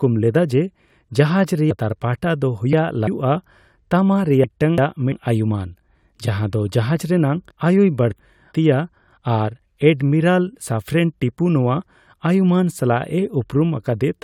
ᱦᱩᱠᱩᱢ ᱞᱮᱫᱟ ᱡᱮ ᱡᱟᱦᱟᱡᱽ ᱨᱮᱱᱟᱜ ᱞᱟᱛᱟᱨ ᱯᱟᱦᱴᱟ ᱫᱚ ᱦᱩᱭᱩᱜ ᱼᱟ ᱛᱟᱢᱟ ᱨᱮᱱᱟᱜ, ᱢᱤᱫᱴᱟᱝ ᱟᱭᱩᱢᱟᱹᱱ ᱡᱟᱦᱟ ᱫᱚ ᱡᱟᱦᱟᱡᱽ ᱨᱮᱱᱟᱜ ᱟᱭᱩᱭ ᱵᱟᱲᱛᱤᱭᱟ ᱟᱨ ᱟᱰᱢᱤᱨᱟᱞ ᱥᱟᱯᱷᱨᱮᱱ ᱴᱤᱯᱩ ᱱᱚᱣᱟ ᱟᱭᱩᱢᱟᱹᱱ ᱥᱟᱞᱟᱜ ᱮ ᱩᱯᱨᱩᱢ ᱟᱠᱟᱫᱮ